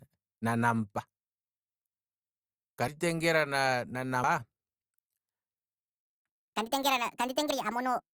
nanamupa, kanditengela na namupa, kandi tengelea okwali amono